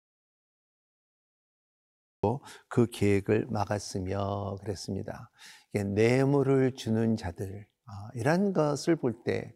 주어 그 계획을 막았으며 그랬습니다. 이게 뇌물을 주는 자들, 아, 이런 것을 볼 때,